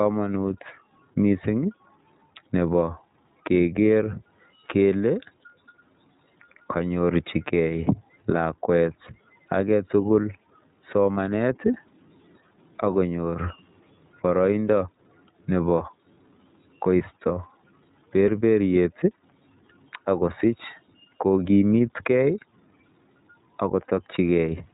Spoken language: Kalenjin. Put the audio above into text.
kamanut mising Nebo keger kele konyorchigei lakwet agetugul somanet akonyor baraindo Nebo koristo. Berbeyet akosich kokimit gei akotarchigei